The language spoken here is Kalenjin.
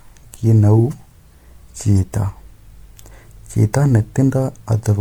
kiit neu chito. Chito ne tindai